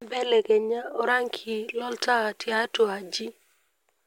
belekenya orangi lo ntaa tiatwa aaji